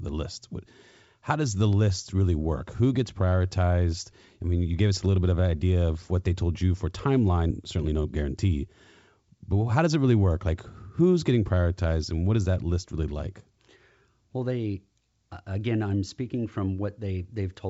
the list. What how does the list really work? Who gets prioritized? I mean, you gave us a little bit of an idea of what they told you for timeline, certainly no guarantee. But how does it really work? Like, who's getting prioritized and what is that list really like? Well, they, again, I'm speaking from what they, they've told